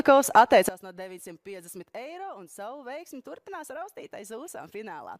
atteicās no 950 eiro un savu veiksmi turpinās raustīt aiz ūsām finālā,